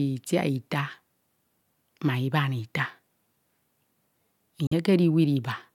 itiaita ma iban ita enye ekedi iuid aba